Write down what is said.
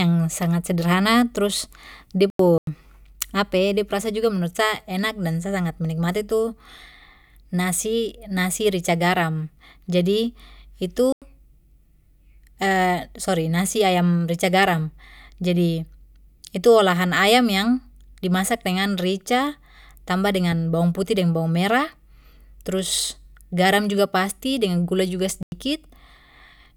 yang sangat sederhana trus de de pu rasa juga menurut enak dan sa sangat menikmati tu nasi nasi rica garam jadi itu sorry nasi ayam rica garam jadi itu olahan ayam yang dimasak dengan rica tambah dengan bawang putih deng bawang merah trus garam juga pasti dengan gula juga sdikit,